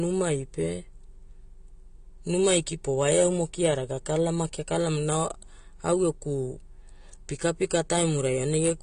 numai pe numai kipo waeaumo kiara gakala make kala make na au geku pikapika taimurai aonai geku